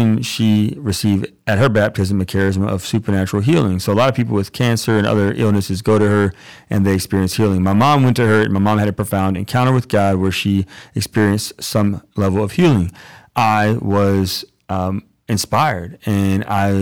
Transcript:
She received at her baptism a charism of supernatural healing. So a lot of people with cancer and other illnesses go to her and they experience healing. My mom went to her, and my mom had a profound encounter with God where she experienced some level of healing. I was um, inspired and I